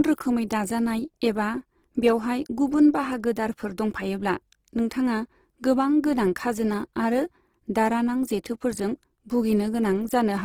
रोखोमै दाजानाय एबा बेवहाय गुबुन बाहागोदारफोर दंफायोब्ला, नोंथाङा गोबां गोनां खाजोना आरो दारानां जेथोफोरजों भुगिनो गोनां जानो